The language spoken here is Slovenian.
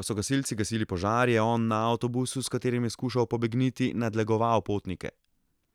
Ko so gasilci gasili požar, je on na avtobusu, s katerim je skušal pobegniti, nadlegoval potnike.